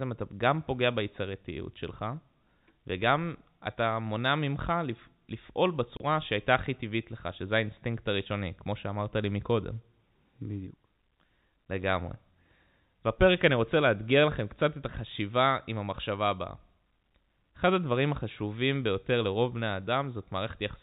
אתה גם פוגע ביצרתיות שלך, וגם אתה מונע ממך לפ... לפעול בצורה שהייתה הכי טבעית לך, שזה האינסטינקט הראשוני, כמו שאמרת לי מקודם. בדיוק. לגמרי. בפרק אני רוצה לאתגר לכם קצת את החשיבה עם המחשבה הבאה. אחד הדברים החשובים ביותר לרוב בני האדם זאת מערכת יחסים